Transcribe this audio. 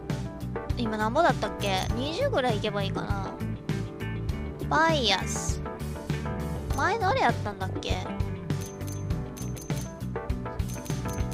今なんぼだったっけ ?20 ぐらいいけばいいかな。バイアス。前誰やったんだっけ